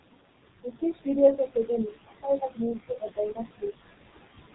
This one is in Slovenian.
Vsi štirje so sedeli skupaj v gnezdu odej na tleh.